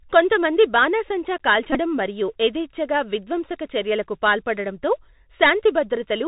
కొంతమంది బాణాసంచా కాల్చడం మరియు యథేచ్ఛగా విధ్వంసక చర్యలకు పాల్పడడంతో శాంతిభద్రతలు